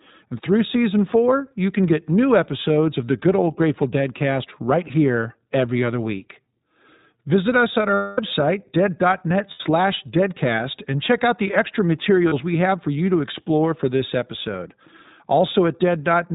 And through season four, you can get new episodes of the good old Grateful Dead cast right here every other week. Visit us at our website, dead.net slash deadcast, and check out the extra materials we have for you to explore for this episode. Also at dead.net